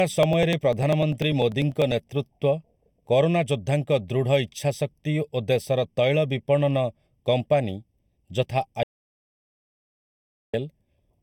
ସମୟରେ ପ୍ରଧାନମନ୍ତ୍ରୀ ମୋଦିଙ୍କ ନେତୃତ୍ୱ, କରୋନା ଯୋଦ୍ଧାଙ୍କ ଦୃଢ଼ ଇଚ୍ଛା ଶକ୍ତି ଓ ଦେଶର ତୈଳ ବିପଣନ କମ୍ପାନୀ ଯଥା